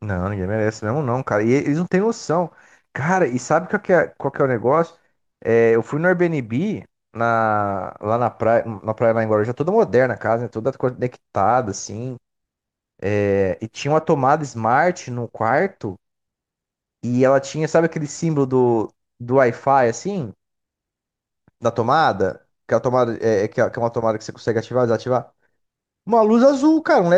Não, ninguém merece mesmo não, cara. E eles não têm noção. Cara, e sabe qual que é, qual que é o negócio? É, eu fui no Airbnb na, lá na praia, na praia lá em Guarujá, toda moderna a casa, né? Toda conectada, assim. É, e tinha uma tomada Smart no quarto e ela tinha, sabe aquele símbolo do, do Wi-Fi, assim, da tomada? Que é, a tomada é, é que é que é uma tomada que você consegue ativar desativar. Uma luz azul, cara, um